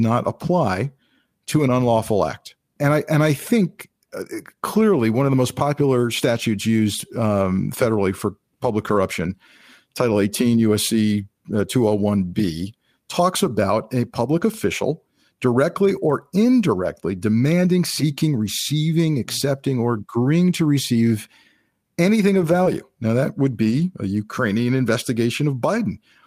not apply to an unlawful act. And I and I think uh, clearly one of the most popular statutes used um, federally for public corruption, Title 18 USC uh, 201B, talks about a public official directly or indirectly demanding, seeking, receiving, accepting, or agreeing to receive anything of value. Now, that would be a Ukrainian investigation of Biden